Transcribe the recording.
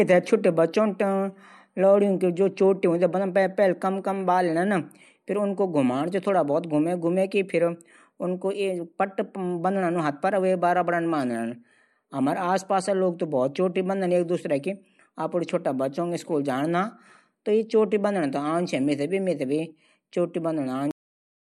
देश मा सबसे ज्यादा फुटबाल मैच खिलण पंसद करै